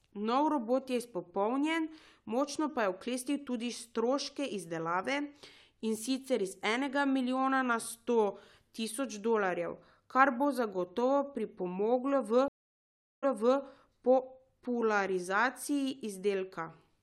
Nov robot je izpopolnjen, močno pa je oklestil tudi stroške izdelave, in sicer iz enega milijona na sto tisoč dolarjev, kar bo zagotovo pripomoglo v popularizaciji izdelka.